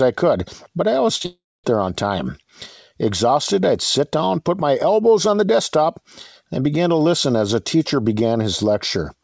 I could, but I always seemed there on time. Exhausted, I'd sit down, put my elbows on the desktop, and began to listen as a teacher began his lecture.